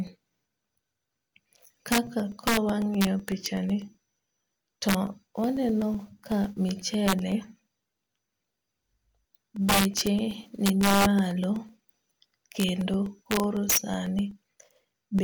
Kaka kawang'iyo pichani to waqneno ka michele beche nenimalo kendo koro sani